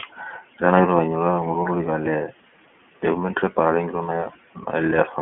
ainyiototo aing'oru olorika le women rep aarare enkitok naji leah